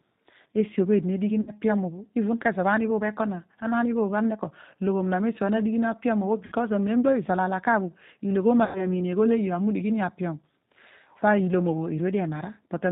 meesi obho eedi edighi piom obho eken ke ze bho ani- bhebh ekona ana ani obhobh eko laghu na masi olo ana na digh na piom, iloghom bkos amem oh kal alaka bho iloghom, o ughol ami udighi ni ma piom pa ilom irue dio emara